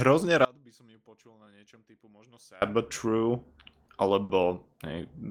hrozne rád But True, alebo hej,